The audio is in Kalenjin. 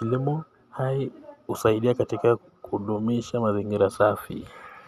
Kilimo hai husaidia katika kudumisha mazingira safi.